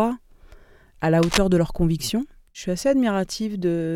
à la hauteur de leurs convictions. Je suis assez admirative de,